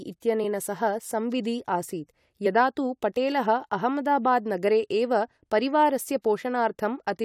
इत्यनेन सह संविदि आसीत्, यदा तु पटेलः अहमदाबाद् नगरे एव परिवारस्य पोषणार्थं